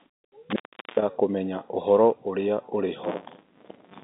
kũmenya ũhoro ũrĩa ũrĩ ho.